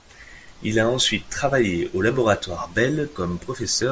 Il a ensuite travaillé aux Laboratoires Bell comme professeur